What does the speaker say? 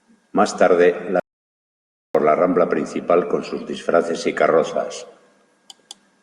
Más tarde, las por la rambla principal con sus disfraces y carrozas.